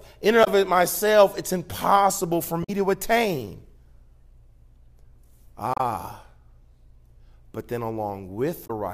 in and of it myself, it's impossible for me to attain. Ah, but then, along with the